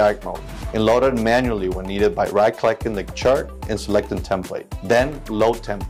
dark mode and load it manually when needed by right-clicking the chart and selecting template, then load template.